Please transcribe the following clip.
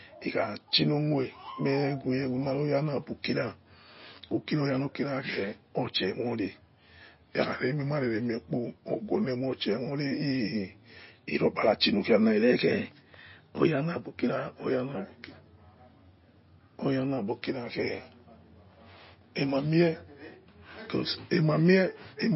ikha chilo khu ire oyalabu kira kiri oya lokira eh ochin mone khari emin are imiekpo oghuolemon ochi olemone iro kpara chilo kha na ire oyalusu kira oya labi kira khe emoi mie enianrie